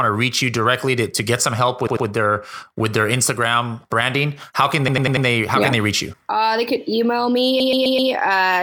to reach you directly to, to get some help with their with their Instagram branding, how can they how yeah. can they reach you? Uh, they could email me at